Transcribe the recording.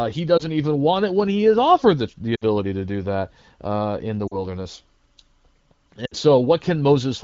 he doesn't even want it when he is offered the, the ability to do that uh, in the wilderness. And so, what can Moses